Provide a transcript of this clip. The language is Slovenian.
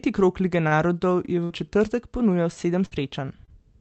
krog lige narodov je v četrtek ponujal sedem srečanj.